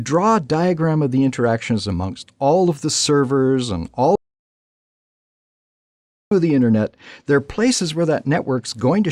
draw a diagram of the interactions amongst all of the servers and all the internet, there are places where that network's going to